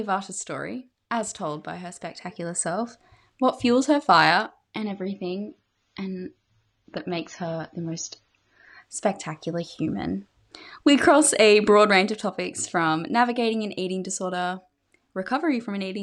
Varsha's story, as told by her spectacular self, what fuels her fire and everything, and that makes her the most spectacular human. We cross a broad range of topics from navigating an eating disorder, recovery from an eating